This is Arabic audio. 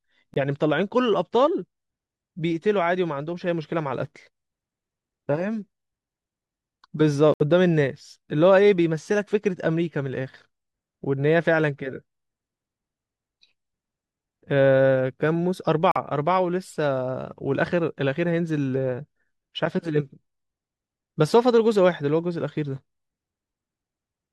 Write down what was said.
يعني مطلعين كل الابطال بيقتلوا عادي وما عندهمش اي مشكلة مع القتل فاهم بالظبط قدام الناس اللي هو ايه بيمثلك فكرة امريكا من الاخر وان هي فعلا كده آه كام موس اربعة اربعة ولسه والاخر الاخير هينزل آه، مش عارف ينزل امتى بس هو فاضل جزء واحد اللي هو الجزء الاخير ده